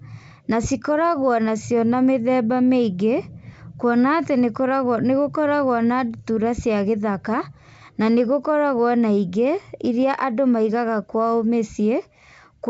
na cikoragwo nacio na mĩthemba mĩingĩ kwona atĩ nĩgũkoragwo na ndutura cia gĩthaka na gũkoragwo na ingĩ irĩa andũ maigaga kwao mĩciĩ